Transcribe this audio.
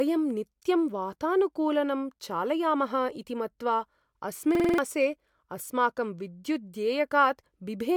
वयं नित्यं वातानुकूलनं चालयामः इति मत्वा अस्मिन् मासे अस्माकं विद्युद्देयकात् बिभेमि।